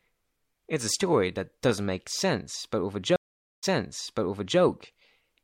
It's a story that doesn't make sense, but with a joke,